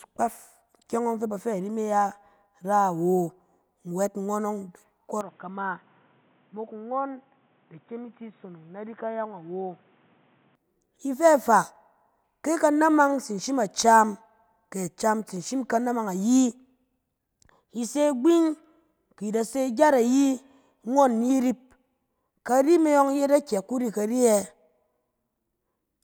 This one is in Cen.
kpaf ikyɛng ɔng fɛ ba fɛ ari ye ra wo, wɛt ngɔn ɔng karak kama, mok ngɔn da kyem i tsi sonong na kari kayɔng awo. Ifɛ faa, ke kanamang tsin shim acam, kɛ acam tsin shim kanamang ayi, i se gbing kɛ i se gyat ayi, ngɔn ni rip, kari me ƴɔng yet akyɛ kuri kari yɛ?